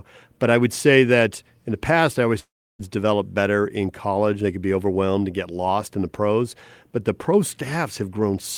But I would say that in the past, I always develop better in college. They could be overwhelmed and get lost in the pros. But the pro staffs have grown